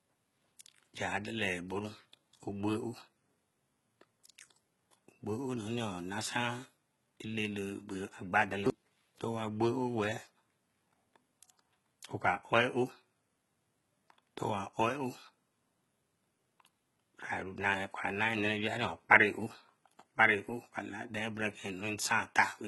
ja deleboru, ogbo oou, ogbo oou nasan eleele agba dale. Owa ogbo oou weeh oka ou oou, towa ou oou kara ru nah owa nanu rawiraru are-oou, oka la darenbe nsai tar weh